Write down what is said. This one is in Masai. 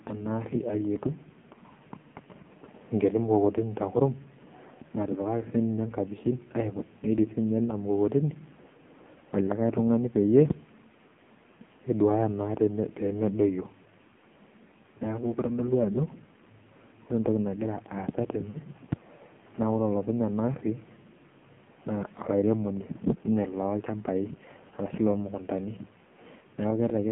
ena arri ayietu enkiti mukokoteni tekurum natipikaki sininye inkapishin aiput netii sininye ina mukokoteni olikae tung'ani peyie eduaya naa teme pemedoyio neku kitodolu ajo ore entoki nagira aasa tene ore olopeny ena garri naa olairemoni ninye lolchambai arashu lomukuntani neku ketekesua